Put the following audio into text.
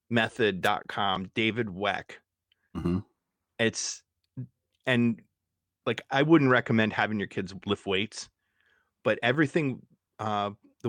method.com, David Weck. Mm-hmm. It's and like I wouldn't recommend having your kids lift weights, but everything uh, the